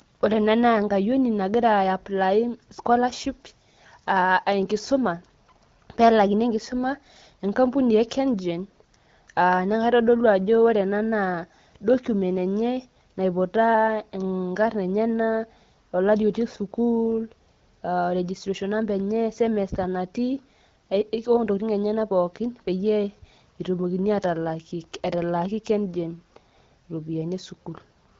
ore ena naa enkayioni nagira ae apply scholarship .aa enkisuma, pee elaakini enkisuma e nkampuni e kengen, neeku ore ena naa document naiputa inkarn enyenak ,olari otiii sukuul. registration number enye, semester natii pee etumokini kengen atalaaki sukuul.